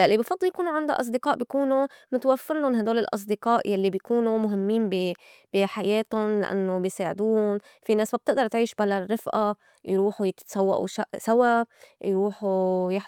الّي بي فضّل يكونو عندا أصدقاء بكونو متوفّرلُن هيدول الأصدقاء يلّي بي كونو مُهميّن بي- بحياتُن لأنّو بي ساعدون، في ناس ما بتئدر تعيش بلا الرّفئة يروحو يتسوّئو ش سوا، يروحو